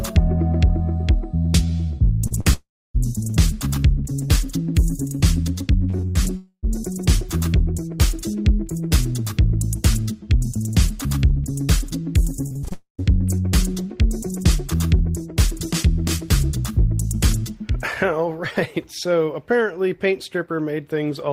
right, so apparently paint stripper made things a